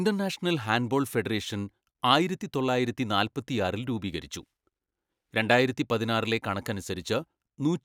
international Handball Federation ആയിരത്തിതൊള്ളായിരത്തിനാൽപത്തിആറിൽ രൂപീകരിച്ചു, രണ്ടായിരത്തിപതിനാറിലെ കണക്കനുസരിച്ച്